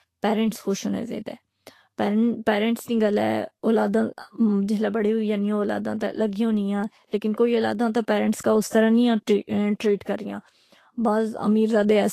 پیرنٹس خوش ہونے سے تہ۔ پیرنٹس نی گلہ اولاداں جسلے بڑی ہوئی جانیاں اولاداں تہ لگی ہونیاں لیکن کوئی اولاداں تہ پیرنٹس کا اس طرح نیاں ٹریٹ کرنیاں۔ بعض امیرزادے ایسے